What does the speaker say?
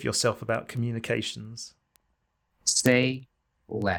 yourself about communications? Say less.